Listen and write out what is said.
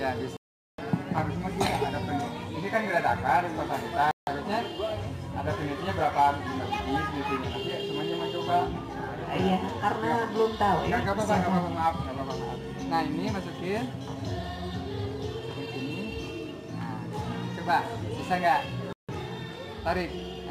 bisa harus mesti ada penuh ini kan geradakan kita harusnya ada penelitiannya berapa jenis gitu tapi semuanya mencoba iya karena ya. belum tahu ya nggak apa-apa nggak apa-apa maaf nggak apa-apa maaf nah ini masukin ini nah, coba bisa nggak tarik